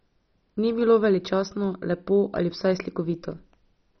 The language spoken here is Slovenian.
Ni bilo veličastno, lepo ali vsaj slikovito.